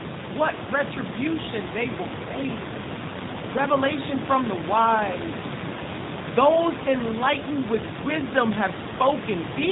what retribution they will face. Revelation from the wise. Those enlightened with wisdom have spoken these